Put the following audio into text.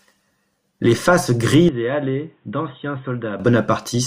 Les faces grises et hâlées d'anciens soldats bonapartistes